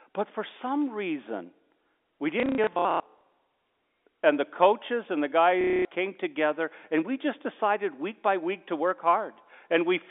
But for some reason, we didn't give up and the coaches and the guys came together, and we just decided week by week to work hard. And we